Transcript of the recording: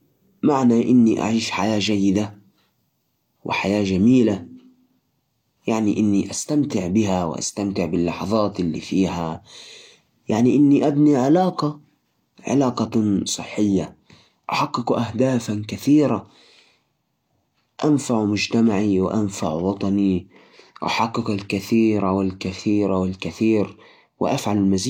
النفس والمساهمة الإيجابية في